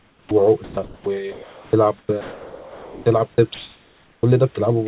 وعقله وتلعب وتلعب دبس كل ده بتلعبه